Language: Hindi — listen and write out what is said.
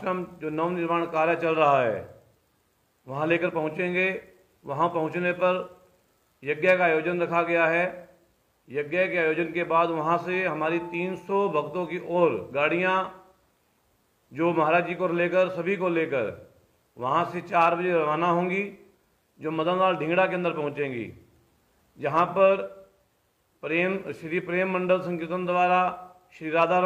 आश्रम जो नवनिर्माण कार्य चल रहा है वहाँ लेकर पहुँचेंगे वहाँ पहुँचने पर यज्ञ का आयोजन रखा गया है यज्ञ के आयोजन के बाद वहाँ से हमारी 300 भक्तों की ओर गाड़ियाँ जो महाराज जी को लेकर सभी को लेकर वहाँ से चार बजे रवाना होंगी जो मदनलाल ढींगड़ा के अंदर पहुँचेंगी जहाँ पर प्रेम श्री प्रेम मंडल संकीर्तन द्वारा श्री राधा